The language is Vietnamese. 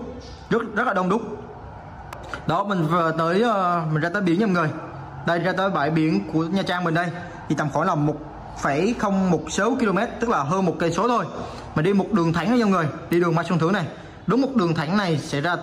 rất rất là đông đúc đó mình vừa tới ờ, mình ra tới biển nha mọi người đây ra tới bãi biển của Nha Trang mình đây thì tầm khoảng là một phẩy không một số km tức là hơn một cây số thôi mình đi một đường thẳng nha mọi người đi đường Mai Xuân Thưởng này đúng một đường thẳng này sẽ ra